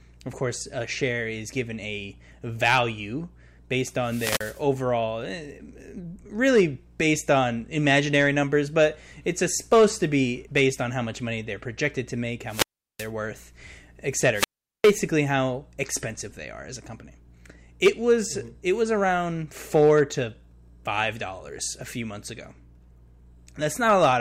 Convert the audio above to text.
of course, a share is given a value based overall, eh, really based on imaginary numbers, but it's supposed to be based on how much money they're projected to make, how worth, et cetera, Basically, how expensive they are as a company. It was mm-hmm. it was around four to five dollars a few months ago. That's not a lot,